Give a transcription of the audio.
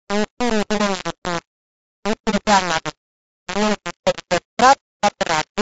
nyi̱ currung kin ne nye̱ a nyine kuloku nyi̱ kunta naki̱n na nyi̱ mbṵl ko̱dṵ rab ka biraab di̱